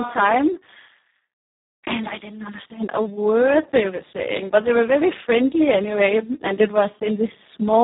time. And I didn't understand a word they were saying, but they were very friendly anyway. And it was in this small